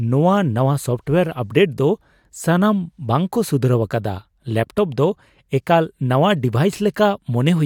ᱱᱚᱶᱟ ᱱᱟᱶᱟ software update ᱫᱚ ᱥᱟᱱᱟᱢ ᱵᱟᱜ ᱠᱚ ᱥᱩᱫᱷᱨᱟᱹᱣ ᱟᱠᱟᱫᱟ ᱾ ᱞᱮᱹᱯᱴᱚᱯ ᱫᱚ ᱮᱠᱟᱞ ᱱᱟᱶᱟ ᱰᱤᱵᱷᱟᱭᱤᱥ ᱞᱮᱠᱟ ᱢᱚᱱᱮ